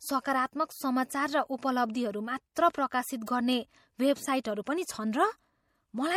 सकारात्मक समाचार र उपलब्धिहरू मात्र प्रकाशित गर्ने वेबसाइटहरू पनि छन् र? मलाई